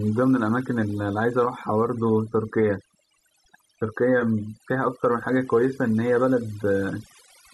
ضمن الاماكن اللي عايز اروحها برضه تركيا تركيا فيها اكتر من حاجه كويسه ان هي بلد